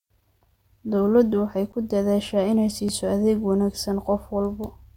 Dawladdu waxay ku dadaashaa inay siiso adeeg wanaagsan qof walba.